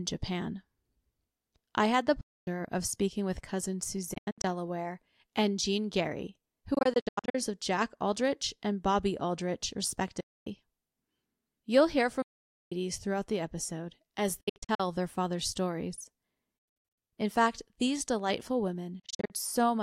Japan. I had the pleasure of speaking with cousin Suzanne Delaware and Jean Gary, who are the daughters of Jack Aldrich and Bobby Aldrich, respectively. You'll hear from ladies throughout the episode as they tell their father's stories. In fact, these delightful women shared so